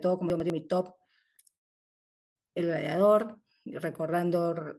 todo, como digo, mi top El Gladiador, recordando